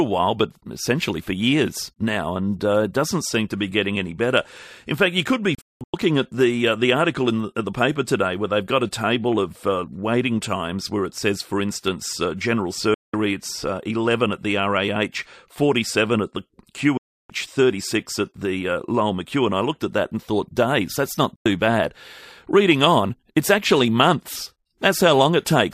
while, but essentially for years now, and uh, doesn't seem to be getting any better. In fact, you could be fooled looking at the uh, the article in the, the, paper today where they've got a table of uh, waiting times where it says, for instance, uh, general surgery, it's 11 at the RAH, 47 at the QEH 36 at the uh, Lyell McEwin. I looked at that and thought, days, that's not too bad. Reading on, it's actually months. That's how long it takes